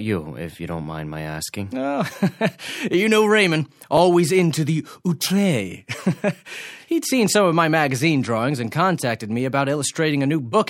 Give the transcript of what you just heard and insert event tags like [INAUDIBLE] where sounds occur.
you, if you don't mind my asking? Oh, [LAUGHS] you know Raymond, always into the outre. [LAUGHS] He'd seen some of my magazine drawings and contacted me about illustrating a new book